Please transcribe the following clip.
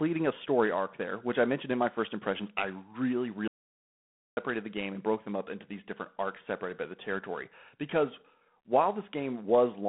a story arc there, which I mentioned in my first impressions. I really, really separated the game and broke them up into these different arcs separated by the territory. Because while this game was